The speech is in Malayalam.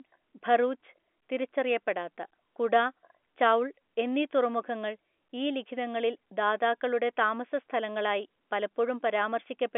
ഭറൂച്ച്, (തിരിച്ചറിയപ്പെടാത്ത) കുഡ, ചൗൾ എന്നീ തുറമുഖങ്ങൾ ഈ ലിഖിതങ്ങളിൽ ദാതാക്കളുടെ താമസസ്ഥലങ്ങളായി പലപ്പോഴും പരാമർശിക്കപ്പെട്ടിട്ടുള്ള